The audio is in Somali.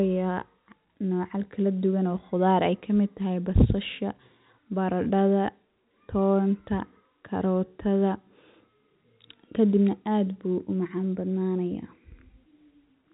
daraya nocal kala duban oo qudar ay kamid tahay basasha, barandhada, tonta karootada ,kadibna aad bu u macaan badnanaya